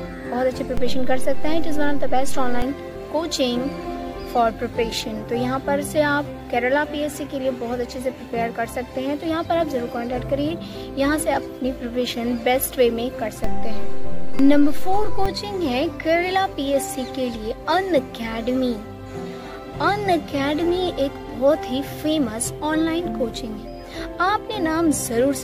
बहुत अच्छी प्रिपरेशन कर सकते हैं it is one of the best online coaching for preparation तो यहाँ पर से आप केरला पीएससी के लिए बहुत अच्छे से प्रिपेयर कर सकते हैं तो यहाँ पर आप ज़रूर कॉन्टैक्ट करिए यहाँ से आप अपनी प्रिपरेशन बेस्ट वे में कर सकते हैं नंबर फोर कोचिंग है केरला पीएससी के लिए अन अकेडमी अन अकेडमी एक बहुत ही फेमस ऑनलाइन कोचिंग है आपने नाम जरूर